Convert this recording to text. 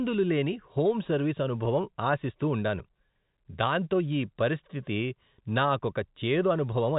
లేని home service అనుభవం ఆశిస్తూ ఉండాను, దాంతో ఈ పరిస్థితి నాకోక చేదు అనుభవం